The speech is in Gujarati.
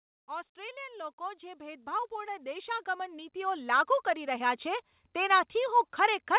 ઓસ્ટ્રેલિયન લોકો જે ભેદભાવપૂર્ણ દેશાગમન નીતિઓ લાગુ કરી રહ્યા છે તેનાથી હું ખરેખર